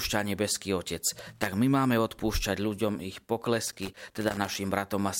nebeský Otec, tak my máme odpúšťať ľuďom ich poklesky, teda našim bratom a